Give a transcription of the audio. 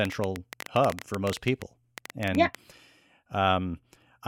central hub for most people. And yeah. um,